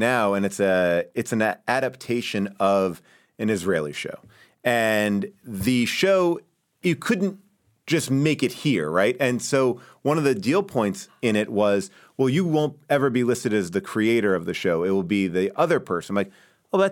now and it's a it's an adaptation of an israeli show and the show you couldn't just make it here right and so one of the deal points in it was well you won't ever be listed as the creator of the show it will be the other person I'm like oh that's